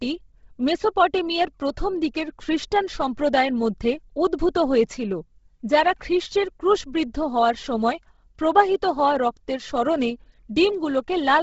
মেসোপটেমিয়ার প্রথম দিকের খ্রিষ্টান সম্প্রদায়ের মধ্যে উদ্ভূত হয়েছিল, যারা খ্রিষ্টের ক্রুশবিদ্ধ হওয়ার সময় প্রবাহিত হওয়া রক্তের স্মরণে ডিমগুলিকে লাল